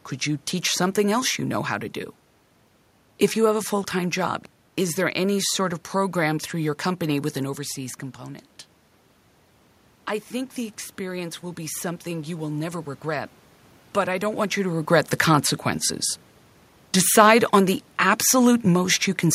Could you teach something else you know how to do? If you have a full time job, is there any sort of program through your company with an overseas component? I think the experience will be something you will never regret, but I don't want you to regret the consequences. Decide on the absolute most you can